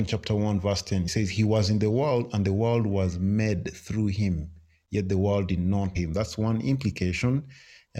chapter 1, verse 10. He says, He was in the world, and the world was made through him, yet the world did not him. That's one implication.